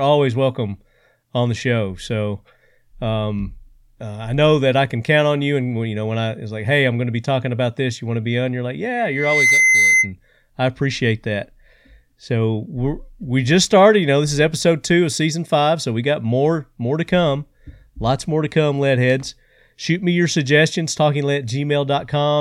always welcome on the show. So um, uh, I know that I can count on you. And you know, when I is like, hey, I'm going to be talking about this. You want to be on? You're like, yeah. You're always up for it, and I appreciate that. So we we just started. You know, this is episode two of season five. So we got more more to come. Lots more to come, leadheads. Shoot me your suggestions, at gmail.com.